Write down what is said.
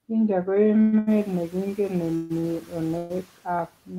Jinja ko emet ne kingen ne mii oinekab